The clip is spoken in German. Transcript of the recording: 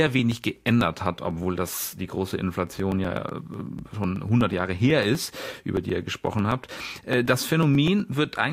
wenig geändert hat, obwohl das die große Inflation ja äh, schon 100 Jahre her ist, über die ihr gesprochen habt. Äh, das Phänomen wird